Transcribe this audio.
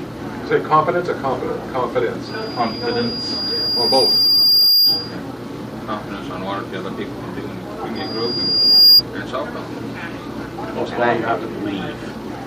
Is it competence or competent? Confidence. Confidence. Or both. Confidence. Confidence on what the other people can do in the group and self confidence. Most of all, you have to believe